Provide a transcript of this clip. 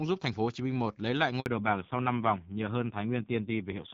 giúp thành phố Hồ Chí Minh 1 lấy lại ngôi đầu bảng sau 5 vòng nhờ hơn Thái Nguyên TNT về hiệu số.